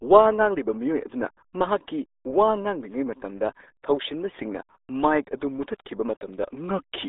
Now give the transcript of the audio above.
ꯋꯥ ꯉꯥꯡꯂꯤꯕ ꯃꯤꯑꯣꯏ ꯑꯗꯨꯅ ꯃꯍꯥꯛꯀꯤ ꯋꯥ ꯉꯥꯡꯂꯤꯉꯩ ꯃꯇꯝꯗ ꯊꯧꯁꯤꯟꯕꯁꯤꯡꯅ ꯃꯥꯏꯛ ꯑꯗꯨ ꯃꯨꯊꯠꯈꯤꯕ ꯃꯇꯝꯗ ꯉꯛꯈꯤ꯫